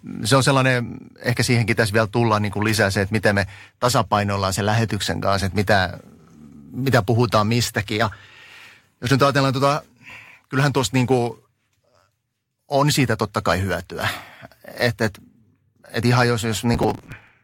Se on sellainen, ehkä siihenkin tässä vielä tullaan niin kuin lisää se, että miten me tasapainoillaan sen lähetyksen kanssa, että mitä, mitä puhutaan mistäkin. Ja jos nyt ajatellaan, tuota, kyllähän tuosta niin kuin on siitä totta kai hyötyä. Että et, et ihan jos, jos niin kuin,